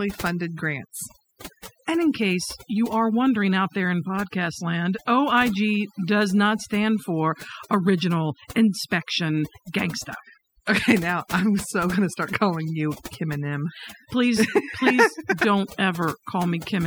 funded grants. And in case you are wondering out there in podcast land, OIG does not stand for Original Inspection Gangsta. Okay, now I'm so gonna start calling you Kim and M. Please, please don't ever call me Kim